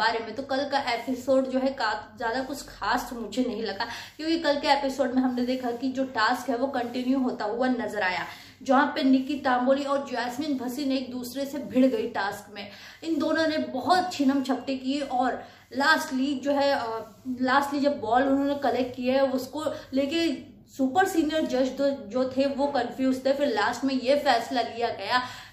बारे में तो कल का एपिसोड जो है ज़्यादा कुछ खास मुझे नहीं लगा क्योंकि कल के एपिसोड में हमने देखा कि जो टास्क है वो कंटिन्यू होता हुआ नजर आया जहाँ पे निक्की तांबोली और जैस्मिन भसीन एक दूसरे से भिड़ गई टास्क में इन दोनों ने बहुत छिनम छपटे किए और लास्टली जो है लास्टली जब बॉल उन्होंने कलेक्ट किया है उसको लेके सुपर सीनियर जज जो थे वो कंफ्यूज थे फिर लास्ट में ये फैसला लिया गया